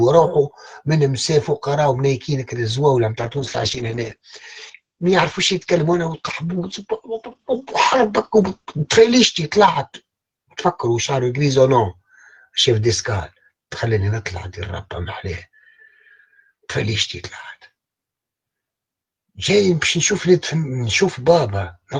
يروحوا من مساء فقراء ومنيكين كرزوا ولا نتاع تونس اللي عايشين هنا ما يعرفوش يتكلموا انا وتقحبوا وحربك وتخيليشتي طلعت تفكروا شعر انجليز نو شيف ديسكال تخليني نطلع ندير ربه محلاه تخيليشتي طلعت جاي باش نشوف ندفن نشوف بابا